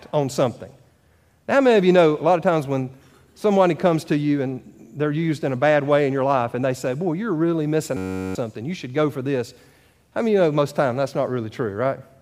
on something. How many of you know a lot of times when somebody comes to you and they're used in a bad way in your life and they say, Boy, you're really missing something. You should go for this. How many of you know most time that's not really true, right?